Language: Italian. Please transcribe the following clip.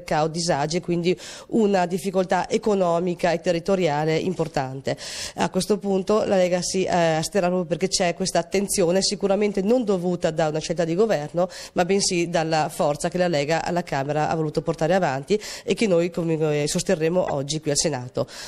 blackout, disagi e quindi una difficoltà economica e territoriale importante. A questo punto la Lega si eh, estera proprio perché c'è questa attenzione sicuramente non dovuta da una scelta di governo ma bensì dalla forza che la Lega alla Camera ha voluto portare avanti e che noi sosterremo oggi qui al Senato.